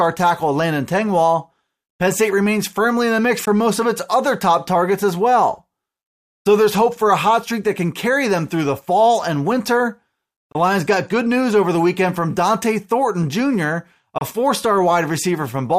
tackle Landon Tengwall. Penn State remains firmly in the mix for most of its other top targets as well. So there's hope for a hot streak that can carry them through the fall and winter. The Lions got good news over the weekend from Dante Thornton Jr., a four star wide receiver from